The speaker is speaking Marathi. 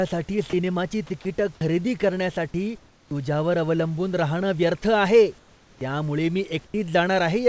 माझ्यासाठी सिनेमाची तिकिटं खरेदी करण्यासाठी तुझ्यावर अवलंबून राहणं व्यर्थ आहे, त्यामुळे मी एकटीच जाणार आहे या